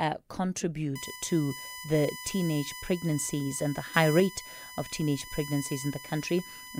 uh, contribute to the teenage pregnancies and the high rate of teenage pregnancies in the country.